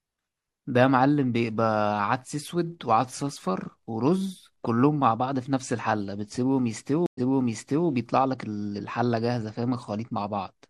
ده يا معلم بيبقى عدس اسود وعدس اصفر ورز كلهم مع بعض في نفس الحله بتسيبهم يستووا بيطلع لك ال- الحله جاهزه فاهم الخليط مع بعض